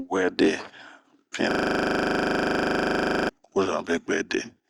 Buɛdee, oro pinre wozoma be buɛde.